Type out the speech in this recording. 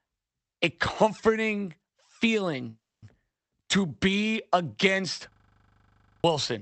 a comforting feeling to be against Wilson.